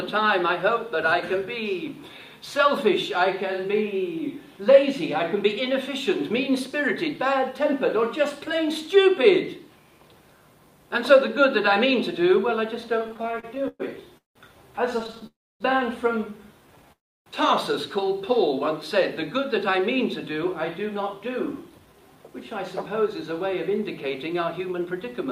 the time, I hope, but I can be selfish, I can be lazy, I can be inefficient, mean-spirited, bad-tempered, or just plain stupid. And so the good that I mean to do, well, I just don't quite do it. As a man from Tarsus called Paul once said, the good that I mean to do, I do not do. Which I suppose is a way of indicating our human predicament,